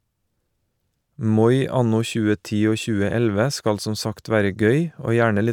Moi anno 2010 og 2011 skal som sagt være gøy, og gjerne